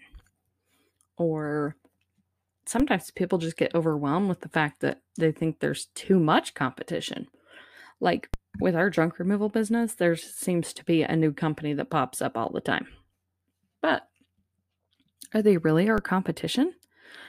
or sometimes people just get overwhelmed with the fact that they think there's too much competition. Like with our junk removal business, there seems to be a new company that pops up all the time. But are they really our competition?